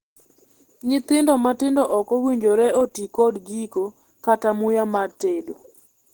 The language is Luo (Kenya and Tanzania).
Nyithindo matindo ok owinjore otii kod jiko kata muya mar tedo.